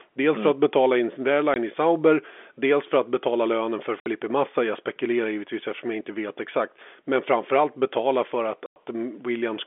Dels för mm. att betala in Wehrlein i Sauber, dels för att betala lönen för Felipe Massa. Jag spekulerar givetvis eftersom jag inte vet exakt. Men framförallt betala för att, att William